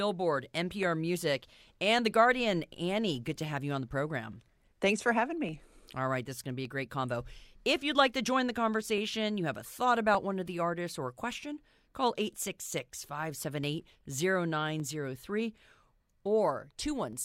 Billboard, NPR Music, and The Guardian. Annie, good to have you on the program. Thanks for having me. All right, this is going to be a great convo. If you'd like to join the conversation, you have a thought about one of the artists or a question, Call 866 578 0903 or 216